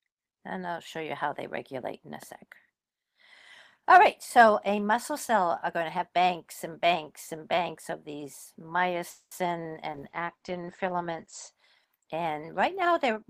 And I'll show you how they regulate in a sec. All right, so a muscle cell are going to have banks and banks and banks of these myosin and actin filaments and right now they're